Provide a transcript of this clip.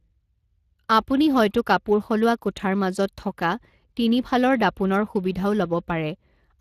আপুনি হয়তো কাপোৰ সলোৱা কোঠাৰ মাজত থকা তিনি ফালৰ দাপোণৰ সুবিধাও ল'ব পাৰে